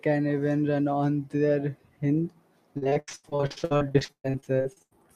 can even run on their hind legs for short distances.